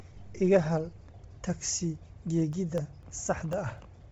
iga hel tagsi gegida saxda ah